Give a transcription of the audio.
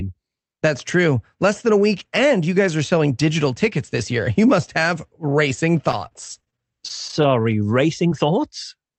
That's true. Less than a week, and you guys are selling digital tickets this year. You must have racing thoughts. Sorry, racing thoughts?